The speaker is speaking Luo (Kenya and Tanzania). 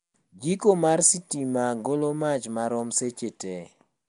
Jiko mar sitima golo mach marom seche tee